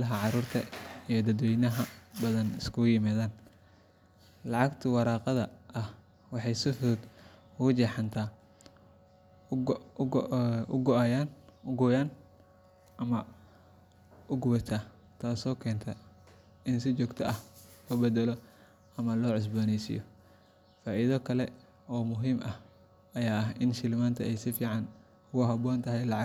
carruurta iyo dadweynaha badani isugu yimaadaan. Lacagta warqadda ah waxay si fudud u jeexantaa, u qoyaan ama u gubataa, taasoo keenta in si joogto ah loo beddelo ama loo cusbooneysiiyo. Faa’iido kale oo muhiim ah ayaa ah in shilimaanta ay si fiican ugu habboon tahay